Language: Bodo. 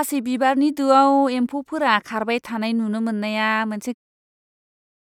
गासै बिबारनि दोआव एम्फौफोरा खारबाय थानाय नुनो मोननाया मोनसे गाज्रि नुथायमोन।